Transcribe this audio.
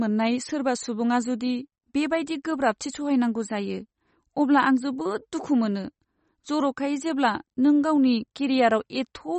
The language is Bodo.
मोन्नाय सोरबा सुबुङा जुदि बेबायदि गोब्राबथि सहायनांगौ जायो, अब्ला आं जोबोद दुखु मोनो जरखायै जेब्ला नों गावनि केरियाराव एथ'